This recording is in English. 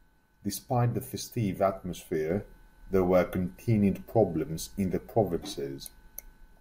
Despite the festive atmosphere, there were continued problems in the provinces.